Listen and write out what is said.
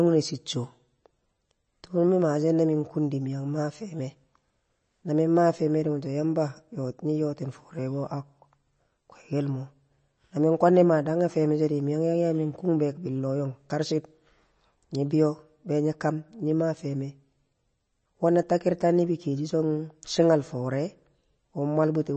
cicco, tu mi mashi e̱ namin kudin mi ma shin feme na min ma- a feme di, mi- so yamba ko tuu a foore ko a kebalmo na min kwandi ma dan nye feme she di miyang yang ya mi kung bebil log yong kar- chib di biyo be nyi kam nyi ma feme, wena takirta nibi nyal shi chi- ghal fore wung mwa buti